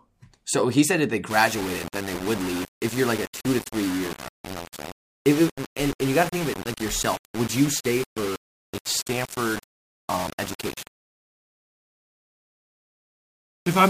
So he said if they graduated, then they would leave. If you're like a two to three year though, you know what I'm saying? If it, and, and you gotta think of it like yourself. Would you stay for a Stanford um, education? If I'm